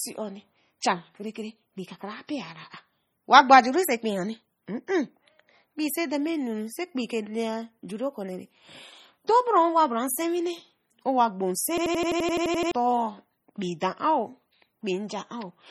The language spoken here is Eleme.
see oni, cha kiri kiri, ekpii κα cha kparaya wa gbo ajuri ra kpũ yoni ra damanu sey expii laya. odo bro owa bra nsewine, sewine otor kpic doan kpii nja on,